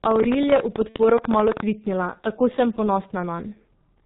Avril je v podporo kmalu tvitnila: "Tako sem ponosna nanj.